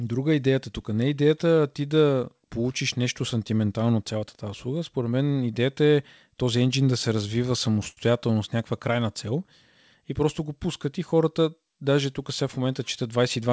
друга идеята. Тук не е идеята ти да получиш нещо сантиментално от цялата тази услуга. Според мен идеята е този енджин да се развива самостоятелно с някаква крайна цел и просто го пускат и хората Даже тук сега в момента чета 22